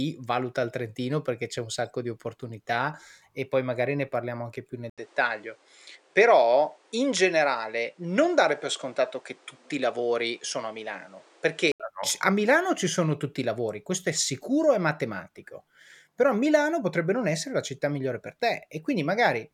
valuta il Trentino perché c'è un sacco di opportunità e poi magari ne parliamo anche più nel dettaglio. Però in generale non dare per scontato che tutti i lavori sono a Milano, perché ah, a Milano ci sono tutti i lavori, questo è sicuro e matematico. Però Milano potrebbe non essere la città migliore per te e quindi magari